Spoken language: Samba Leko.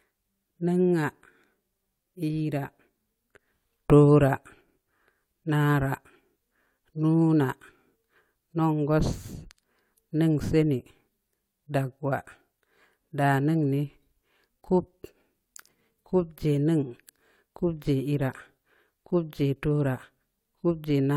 Nan nga ii ra tuura na ra'a nuu na nun nguas neen sii nee dangwa da neen nge nee kup-kup ndzai nen kup ndzai ii ra kup ndzai tuura kup ndzai